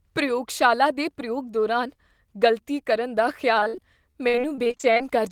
ਪ੍ਰਯੋਗਸ਼ਾਲਾ ਦੇ ਪ੍ਰਯੋਗ ਦੌਰਾਨ ਗ਼ਲਤੀ ਕਰਨ ਦਾ ਖਿਆਲ ਮੈਨੂੰ ਬੇਚੈਨ ਕਰ